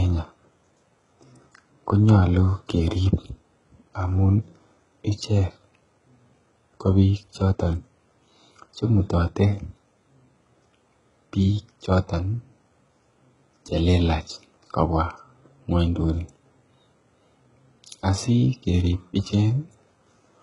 Kenya konyalu kerib amun ih , icheket ko bik choton , chemutate, bik choton chelelach kobwa ng'uanytuni askerib icheket ih